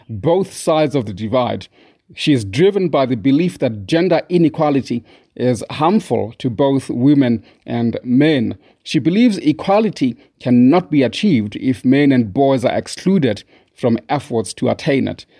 both sides of the divide. She is driven by the belief that gender inequality is harmful to both women and men. She believes equality cannot be achieved if men and boys are excluded from efforts to attain it.